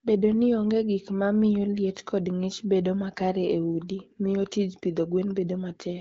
Bedo ni onge gik ma miyo liet kod ng'ich bedo makare e udi, miyo tij pidho gwen bedo matek.